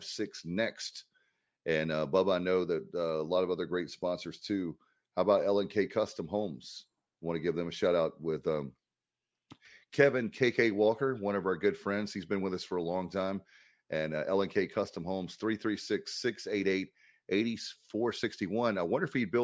NEXT. And uh, Bubba, I know that uh, a lot of other great sponsors too. How about LNK Custom Homes? Want to give them a shout out with um, Kevin KK Walker, one of our good friends. He's been with us for a long time. And uh, LNK Custom Homes, 336 688 8461. I wonder if he'd